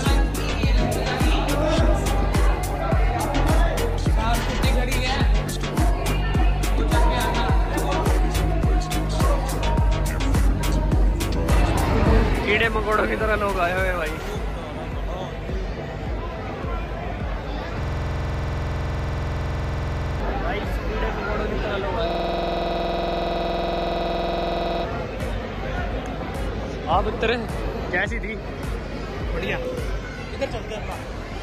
कीड़े मकोड़ों की तरह लोग आए हुए भाई आप उत्तर कैसी थी बढ़िया इधर चलते हैं